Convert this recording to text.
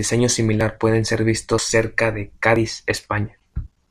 diseño similar pueden ser vistos cerca de Cádiz, España.